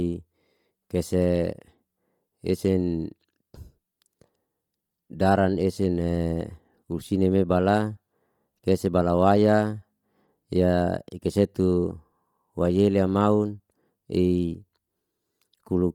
kese esen daran esen'ne fusine ebala, ese balawaya ya ikesetu wayele amaun, ei